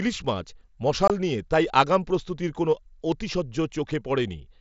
ইলিশ মাছ, মশাল নিয়ে, তাই আগাম প্রস্তুতীর কোনও অতিশয্য চোখে পড়েনি